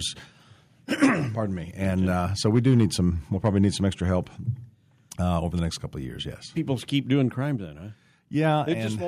Pardon me. And uh, so we do need some. We'll probably need some extra help uh, over the next couple of years. Yes. People keep doing crime then, huh? Yeah, it just won't